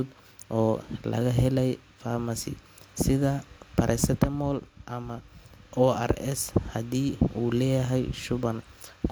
oo laga helay pharmacy, sida paracetamol ama ORS haddii uu leeyahay shuban.